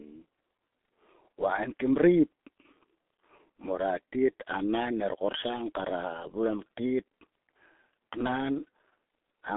Va enkim ireip. Mor a tet. a nan ngror korsang kar a vlom ktet. knan. A